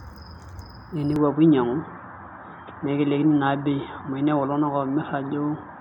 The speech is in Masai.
naa tenepuo aanyiang'u naa kelikini naa bei amu kainepu kulo tung'anak oomirr ajo